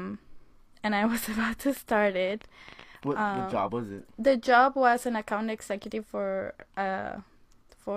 and I was about to start it. What, um, job was it? The job was an account executive for uh